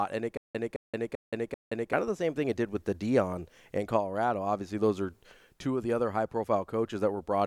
and it Kind of the same thing it did with the Deion in Colorado. Obviously, those are two of the other high-profile coaches that were brought